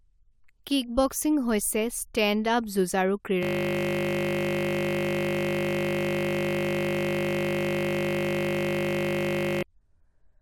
kickboxing হৈছে stand up যুঁজাৰু ক্ৰীড়াৰ